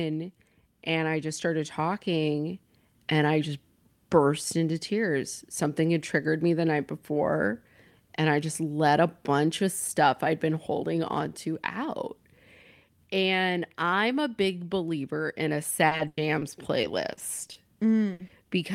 in and I just started talking and I just burst into tears. Something had triggered me the night before. And I just let a bunch of stuff I'd been holding on to out. And I'm a big believer in a sad jams playlist mm.